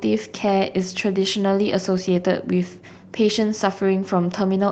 care is traditionally associated with patients suffering from terminal